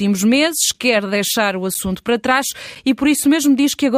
últimos meses, quer deixar o assunto para trás e por isso mesmo diz que agora